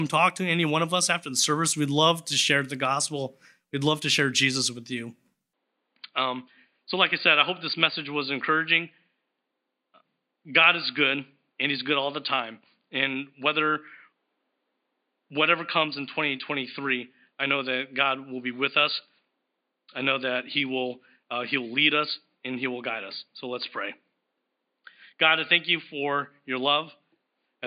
talk to any one of us after the service, we'd love to share the gospel. We'd love to share Jesus with you. Um, so, like I said, I hope this message was encouraging. God is good, and He's good all the time. And whether whatever comes in 2023, I know that God will be with us. I know that He will uh, He will lead us and He will guide us. So let's pray. God, I thank you for your love. I